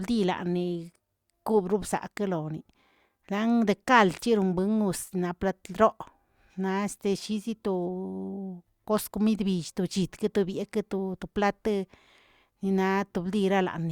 dii lanniꞌi kobrobsakꞌə loni lan dekalchien bengus naꞌ platdroꞌo, naꞌ este llizi to koskomidbill to chit to biekə to platə, naꞌ to bdiraꞌ lanꞌnikə.